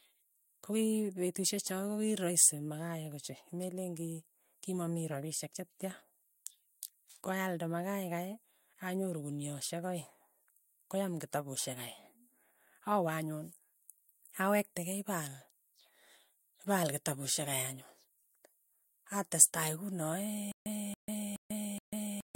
kokii petushek cho kokiraisi makayek ochei, meleen ki kimamii rapishek chetya, koyalde makayek kei, anyoru kunieshek aeng', koyam kitapushek kei, awe anyun, awektekei ipaal ipaal kitapushek kei anyun, atestai kunoee